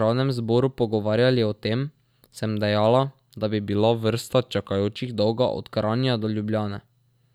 državnem zboru pogovarjali o tem, sem dejala, da bi bila vrsta čakajočih dolga od Kranja do Ljubljane.